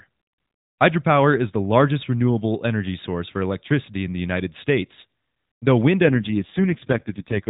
Hydropower is the largest renewable energy source for electricity in the United States, though wind energy is soon expected to take